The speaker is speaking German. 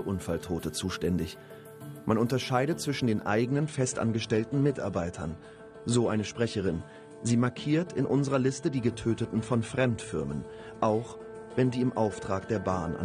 Unfalltote zuständig. Man unterscheidet zwischen den eigenen festangestellten Mitarbeitern, so eine Sprecherin, Sie markiert in unserer Liste die Getöteten von Fremdfirmen, auch wenn die im Auftrag der Bahn an